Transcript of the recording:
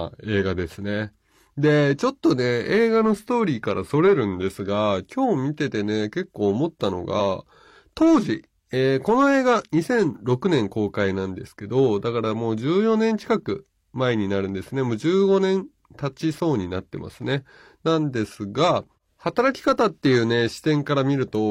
あ映画ですね。で、ちょっとね、映画のストーリーから逸れるんですが、今日見ててね、結構思ったのが、当時、えー、この映画2006年公開なんですけど、だからもう14年近く前になるんですね。もう15年立ちそうになってますね。なんですが、働き方っていうね、視点から見ると